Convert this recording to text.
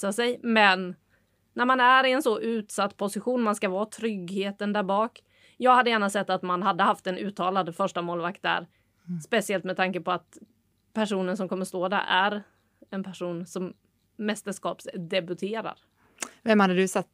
sig. Men när man är i en så utsatt position, man ska vara tryggheten där bak. Jag hade gärna sett att man hade haft en uttalad första målvakt där. Mm. Speciellt med tanke på att personen som kommer stå där är en person som mästerskapsdebuterar. Vem hade du satt